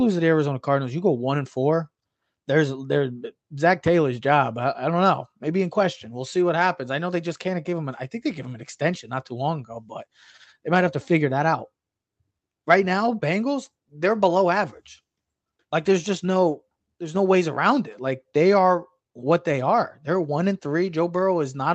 lose at Arizona Cardinals, you go one and four. There's there Zac Taylor's job. I, I, don't know, maybe in question. We'll see what happens. I know they just can't give him an. I think they gave him an extension not too long ago, but they might have to figure that out. Right now, Bengals they're below average. Like there's just no there's no ways around it. Like they are what they are. They're one and three. Joe Burrow is not